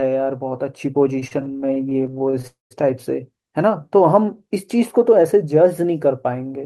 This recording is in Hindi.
है यार बहुत अच्छी पोजीशन में ये वो इस टाइप से है ना तो हम इस चीज को तो ऐसे जज नहीं कर पाएंगे